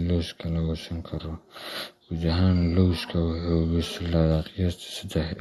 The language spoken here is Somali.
lawska la goosan karo. Guud ahaan, lawska wuxuu bislaadaa qiyaastii sedex